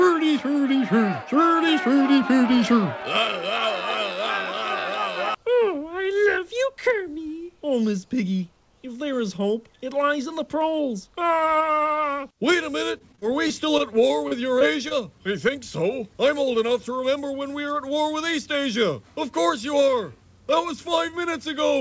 fruity, fruity, fruity, fruity, fruity, fruity, fruity. Oh, I love you, Kermie. Oh, Miss Piggy. If there is hope, it lies in the proles. Ah! Wait a minute. Are we still at war with Eurasia? I think so. I'm old enough to remember when we were at war with Eastasia. Of course you are. That was five minutes ago.